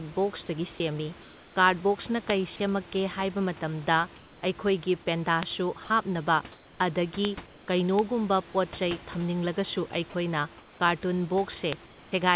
ꯀꯥꯔꯠꯕꯣꯛꯁꯇꯒꯤ ꯁꯦꯝꯃꯤ ꯀꯥꯔꯠꯕꯣꯛꯁꯅ ꯀꯩ ꯁꯦꯃꯛꯀꯦ ꯍꯥꯏꯕ ꯃꯇꯝꯗ ꯑꯩꯈꯣꯏꯒꯤ ꯄꯦꯟꯗꯥ ꯁꯨ ꯍꯥꯞꯅꯕ ꯑꯗꯒꯤ ꯀꯩꯅꯣꯒꯨꯝꯕ ꯄꯣꯠ ꯆꯩ ꯊꯝꯅꯤꯡꯂꯒꯁꯨ ꯑꯩꯈꯣꯏꯅ ꯀꯥꯔꯇꯨꯟꯕꯣꯛꯁꯁꯦ